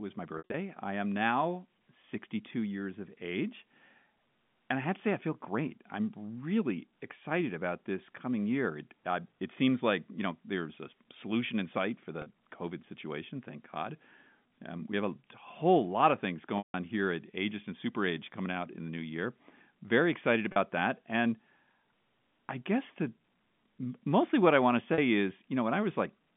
was my birthday. I am now 62 years of age. And I have to say, I feel great. I'm really excited about this coming year. It, uh, it seems like, you know, there's a solution in sight for the COVID situation, thank God. Um, we have a whole lot of things going on here at Ageist and Super Age coming out in the new year. Very excited about that. And I guess that mostly what I want to say is, you know, when I was like